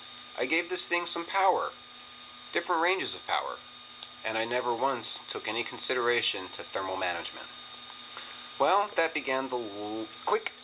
I gave this thing some power, different ranges of power, and I never once took any consideration to thermal management. Well, that began the quick